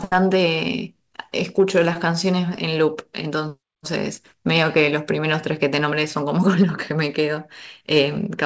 bastante, escucho las canciones en loop, entonces medio que los primeros tres que te nombré son como con los que me quedo. Eh,